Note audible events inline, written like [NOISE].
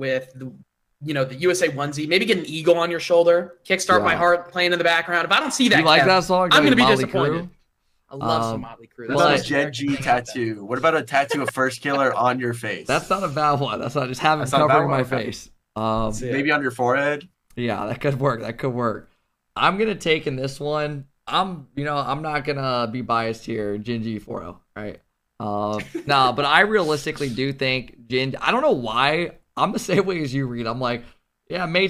with the, you know, the USA onesie, maybe get an eagle on your shoulder, kickstart yeah. my heart playing in the background. If I don't see that, you like Cap, that song? I'm going to be disappointed. Crew? I love um, some Motley Crue. What about a Gen G tattoo? What about a tattoo of Firstkiller on your face? That's not a bad one. That's not just having That's covering my face. Um, maybe on your forehead. Yeah, that could work. That could work. I'm gonna take in this one. I'm, you know, I'm not gonna be biased here. Gen G 4 right? no, um, [LAUGHS] nah, but I realistically do think Gen. I don't know why. I'm the same way as you, Reed. I'm like, yeah, mates